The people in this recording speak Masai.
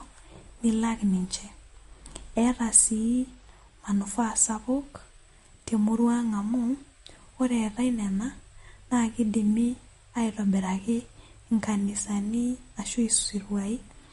nilak niche. eeta sii manufaa temurua ang amu ore eetae nena naa kidimi aitobiraki nkanisani ashu siruai